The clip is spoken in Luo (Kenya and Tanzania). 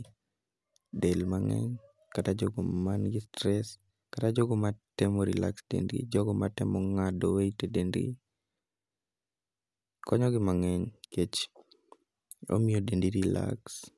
del mang'eny, kata jogo man gi stress, kata jogo ma temo relax dendgi. Jogo ma temo ng'ado weight e dendgi. Konyo gi mang'eny, nikech omiyo dendi relax